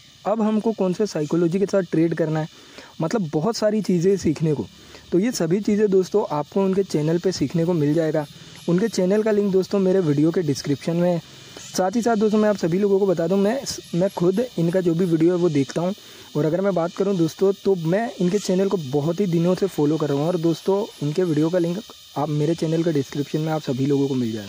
अब हमको कौन से साइकोलॉजी के साथ ट्रेड करना है मतलब बहुत सारी चीज़ें सीखने को तो ये सभी चीज़ें दोस्तों आपको उनके चैनल पर सीखने को मिल जाएगा उनके चैनल का लिंक दोस्तों मेरे वीडियो के डिस्क्रिप्शन में है साथ ही साथ दोस्तों मैं आप सभी लोगों को बता दूं मैं मैं खुद इनका जो भी वीडियो है वो देखता हूं और अगर मैं बात करूं दोस्तों तो मैं इनके चैनल को बहुत ही दिनों से फॉलो कर रहा हूं और दोस्तों इनके वीडियो का लिंक आप मेरे चैनल के डिस्क्रिप्शन में आप सभी लोगों को मिल जाएगा